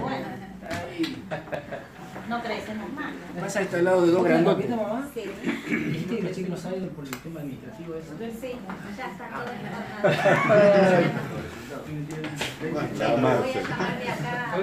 bueno, No crecen más. Pasa al lado de dos grandotes. mamá? Sí. que los chicos salen por el administrativo Sí, ya está todo en la a